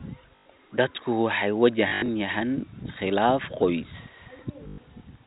Dadku waxay wajahayaan khilaaf qoys.